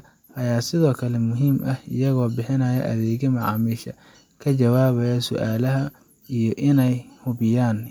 ayaa sidoo kale muhiim ah, iyagoo bixiya adeegga macaamiisha, ka jawaabaya su'aalaha, iyo inay hubiyaan